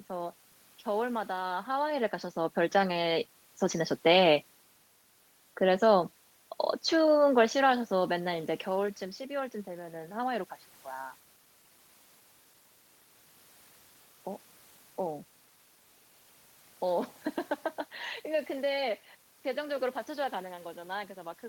그래서 겨울마다 하와이를 가셔서 별장에서 지내셨대. 그래서 어, 추운 걸 싫어하셔서 맨날 이제 겨울쯤 12월쯤 되면은 하와이로 가시는 거야. 어, 어, 어. 그러니까 근데 재정적으로 받쳐줘야 가능한 거잖아. 그래서 막